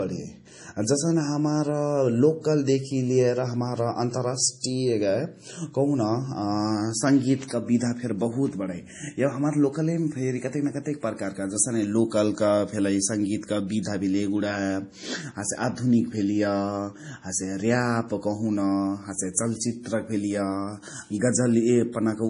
बणै जसने हमार लोकल देखी लियार हमार अन्तरास्टीय कहुन अ संगीत क बिधा फेरी बहुत बणै । एब हमार लोकले मा फेरी कतेन कतेक पर्कारक जसने लोकलक भेलइ संगीत बिधा भेलिय एगुणा । हसे आधुनिक भेलिय हसे र्‍याप कहुन, हसे चलचित्र भेलिय । गजल एपनके